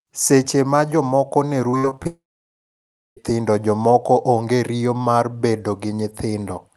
Seche ma jok moko ne ruyo piny nyithindo jok moko onge riyo mar bedo gi nyithindo.